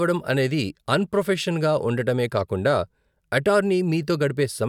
కావడం అనేది అన్ప్రొఫెషన్గా ఉండటమే కాకుండా, అటార్నీ మీతో గడిపే